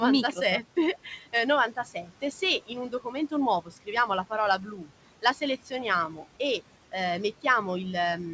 97, Microsoft. Eh, 97, se in un documento nuovo scriviamo la parola blu, la selezioniamo e eh, mettiamo il,